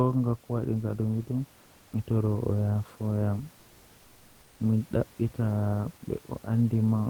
njiddude he yaɓɓe no waawataa waawude. Miɗo hokkondir safe gafataaje he baɗɗoore ngal, ngal. Jokkondir fittaade eyesight ngal ngoni